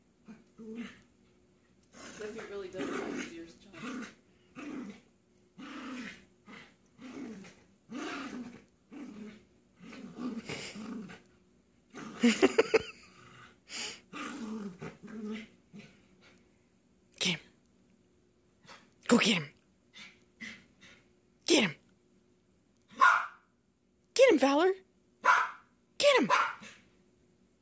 So he really does have his ears chomped. get him. get him. Get him. Get Valur. Get him.